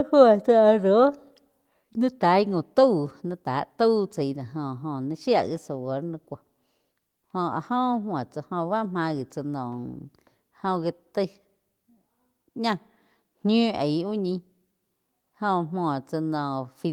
múo tsá arroz ni caig gaum tau ni tá tau chaí do jo-jo shía gi sabor ni cúo jo áh jo muo tsá óh báh máh gi tsá naum oh gi taig náh ñiu haig úh ñih joh múo tsá noh